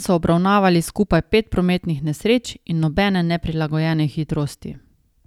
so obravnavali skupaj pet prometnih nesreč in nobene neprilagojene hitrosti.